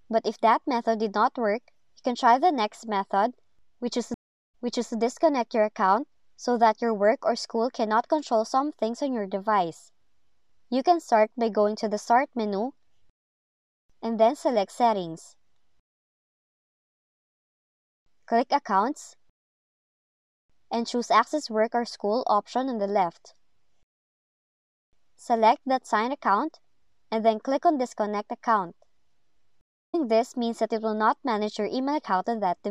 But if that method did not work, you can try the next method, which is to disconnect your account so that your work or school cannot control some things on your device. You can start by going to the Start menu and then select Settings. Click Accounts and choose Access Work or School option on the left. Select that sign account and then click on Disconnect account. Doing this means that it will not manage your email account on that